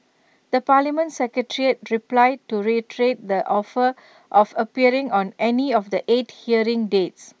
the parliament secretariat replied to reiterate the offer of appearing on any of the eight hearing dates